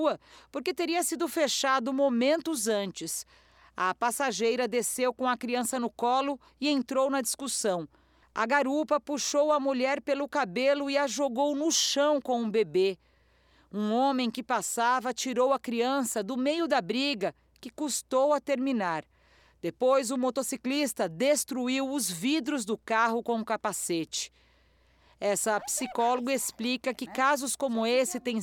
rua porque teria sido fechado momentos antes. A passageira desceu com a criança no colo e entrou na discussão. A garupa puxou a mulher pelo cabelo e a jogou no chão com o bebê. Um homem que passava tirou a criança do meio da briga, que custou a terminar. Depois, o motociclista destruiu os vidros do carro com o capacete. Essa psicóloga explica que casos como esse têm